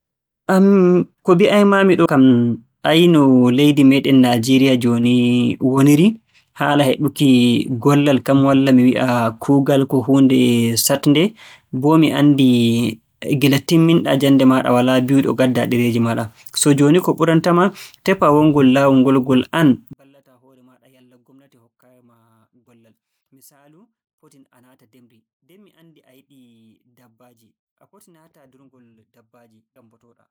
Hmn, ko mbi'ay-maa-mi ɗo'o kam, a yi'ii no leydi meeɗen Naajeeriya jooni woniri, haala heɓuki gollal kam walla mi wi'a kuugal ko huunde saatnde. Boo mi anndi gila timmin-ɗaa jannde maaɗa walaa bi'uɗo ngaddaa ɗereeji maaɗa. So jooni ko ɓuranta ma tefa wonngol laawol ngol aan mballata hoore maaɗa, yalla ngomnati hokkaayi ma gollal. Misaalu foti a naata ndemri, nden mi anndi a yiɗi dabbaaji, ko haɗta a naata durngol dabbaaji ngam mbotoo-ɗaa.